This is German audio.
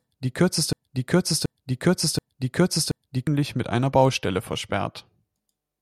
Die kürzeste gewöhnlich mit einer Baustelle versperrt.